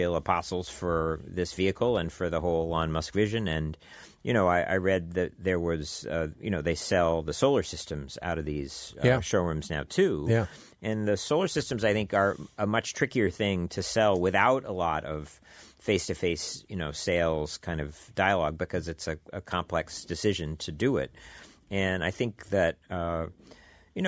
real apostles for this vehicle and for the whole Elon Musk vision. And, you know, I, I read that there was, uh, you know, they sell the solar systems out of these uh, yeah. showrooms now too. Yeah. And the solar systems, I think, are a much trickier thing to sell without a lot of face to face, you know, sales kind of dialogue because it's a, a, complex decision to do it. And I think that, uh, you